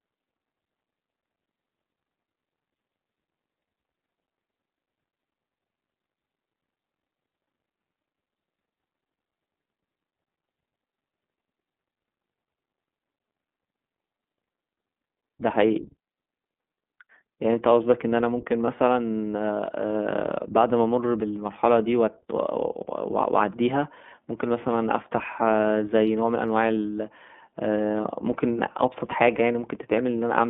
ده حقيقي يعني انت قصدك ان انا ممكن مثلا آه، آه، بعد ما امر بالمرحله دي وأت- و- و- واعديها ممكن مثلا افتح آه، زي نوع من انواع ال- آه، ممكن ابسط حاجه يعني ممكن تتعمل ان انا اعمل